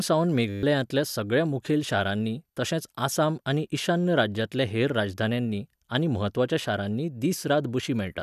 मेघालयांतल्या सगळ्या मुखेल शारांनी, तशेंच आसाम आनी ईशान्य राज्यांतल्या हेर राजधान्यांनी, आनी म्हत्वाच्या शारांनी दीस रात बशी मेळटात.